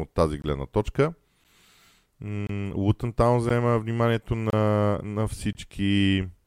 от тази гледна точка. Лутън Таун взема вниманието на, на всички.